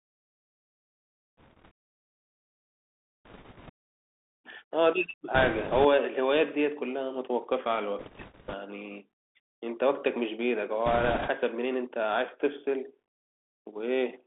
اه دي أهم حاجة هو الهوايات ديت كلها متوقفة على الوقت يعني انت وقتك مش بإيدك هو على حسب منين انت عايز تفصل وايه